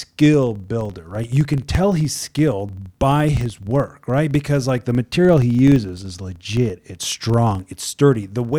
skill builder, right, you can tell he's skilled by his work, right? Because like the material he uses is legit, it's strong, it's sturdy. The way